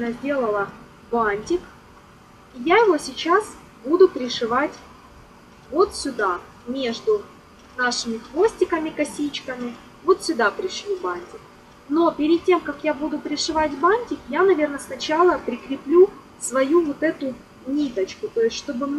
сделала бантик. И я его сейчас буду пришивать вот сюда, между нашими хвостиками, косичками. Вот сюда пришью бантик. Но перед тем, как я буду пришивать бантик, я, наверное, сначала прикреплю свою вот эту ниточку. То есть, чтобы